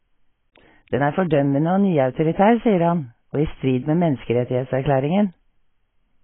Den er fordømmende og nyautoritær, sier han, og i strid med menneskerettighetserklæringen.